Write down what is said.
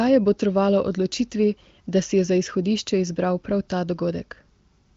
Kaj je botrovalo odločitvi, da si je za izhodišče izbral prav ta dogodek?